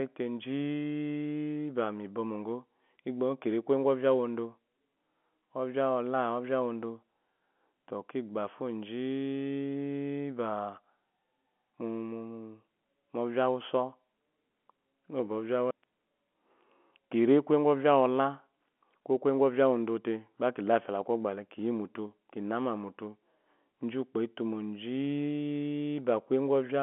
kante ji ba mibonwgo igbomo kiri kuye gu oka wodo oriawola ovia wodo tɔ kigbafo jiba movia wusɔ kiri kuye gu oviawola ko oviamdote gbaki lafia lla kogbale kiyi mutu kinama mutu ji ukpo efumo ji kuuye gu